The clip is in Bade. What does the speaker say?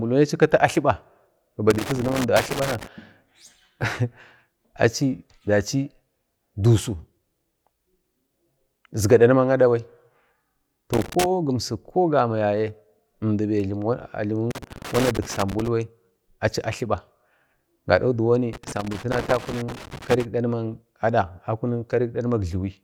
achi kata atliba gabadai kazinu ma əmdi atlibana achi dachi dusu izga dadmak ada bai toh ko gmsik ko gama yaye əmdi be a jlimik wana dik sambul bai achi atliba gado diwoni sambul tanau akunik karai dadma ada, karik dadmak jliwi